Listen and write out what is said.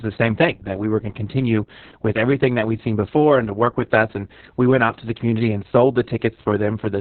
the same thing, that we were going to continue with everything that we'd seen before and to work with us. And we went out to the community and sold the tickets for them for the